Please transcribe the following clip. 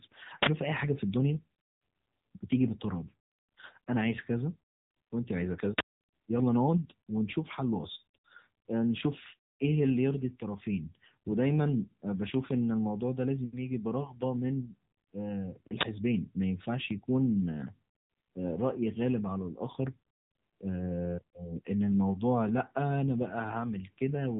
بشوف أي حاجة في الدنيا بتيجي بالتراضي أنا عايز كذا وأنت عايزة كذا يلا نقعد ونشوف حل وسط آه، نشوف ايه اللي يرضي الطرفين ودايما آه، بشوف ان الموضوع ده لازم يجي برغبة من آه، الحزبين ما ينفعش يكون آه، رأي غالب على الآخر آه، آه، ان الموضوع لا انا بقى هعمل كده